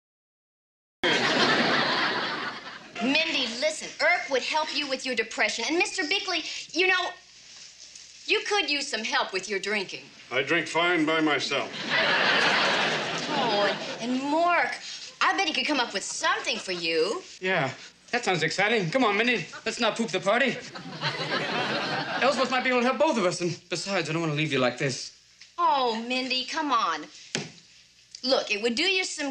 in. Mindy, listen, Erk would help you with your depression. And Mr. Bickley, you know, you could use some help with your drinking. I drink fine by myself. Oh, and, and Mork, I bet he could come up with something for you. Yeah, that sounds exciting. Come on, Mindy, let's not poop the party. Ellsworth might be able to help both of us, and besides, I don't want to leave you like this. Oh, Mindy, come on. Look, it would do you some